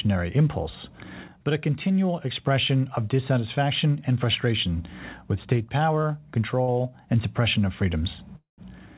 impulse, but a continual expression of dissatisfaction and frustration with state power, control, and suppression of freedoms.